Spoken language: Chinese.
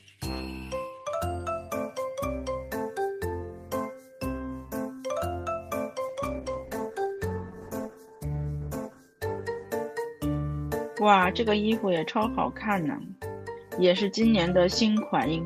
哇，这个衣服也超好看呢，也是今年的新款，应